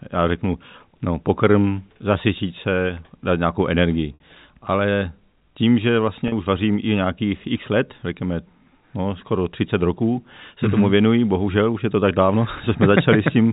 já řeknu, no, pokrm, zasyčit se, dát nějakou energii. Ale tím, že vlastně už vařím i nějakých x let, řekněme no, skoro 30 roků, se mm-hmm. tomu mhm. věnují, bohužel už je to tak dávno, co jsme začali s tím